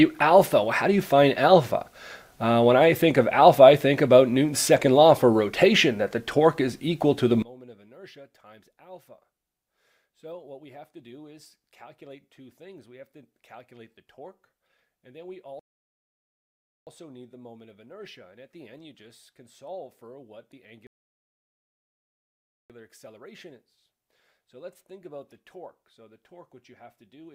alpha. Well, how do you find alpha? Uh, when I think of alpha, I think about Newton's second law for rotation, that the torque is equal to the moment of inertia times alpha. So what we have to do is calculate two things. We have to calculate the torque and then we also need the moment of inertia. And at the end, you just can solve for what the angular acceleration is. So let's think about the torque. So the torque, what you have to do